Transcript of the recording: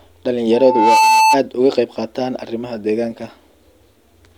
Dhalinyaradu waa in ay aad uga qayb qaataan arimaha deegaanka.